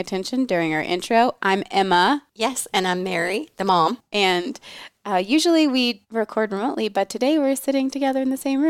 attention during our intro, I'm Emma. Yes, and I'm Mary, the mom. And uh, usually we record remotely, but today we're sitting together in the same